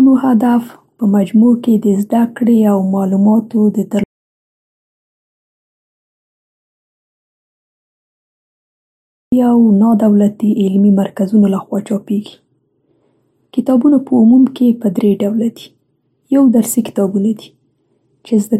هدف په مجموع کې د زده کړې او معلوماتو د تر او نا دولتي علمي مرکزونو لخوا چاپېږي. کتابونه په عموم کې په درې ډوله دي، یو درسي کتابونه دي، چې زده